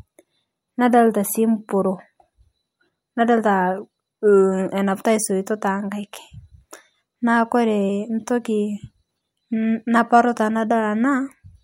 nadolta sii empuruo. nadolta enapitai ispitok too nkaik. naa kore entoki naparu tenadol ena